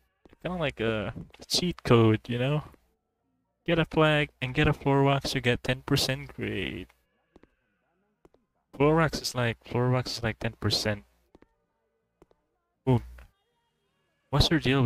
kind of like a cheat code, you know? Get a flag and get a floor wax, you get 10% grade. Floor wax is like, floor wax is like 10%. Ooh. What's your deal